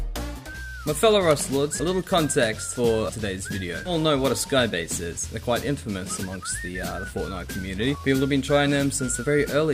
My fellow Rustlords, a little context for today's video. all know what a skybase is. They're quite infamous amongst the, uh, the Fortnite community. People have been trying them since the very earliest